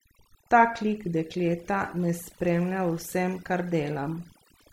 Tak lik dekleta me spremlja v vsem, kar delam.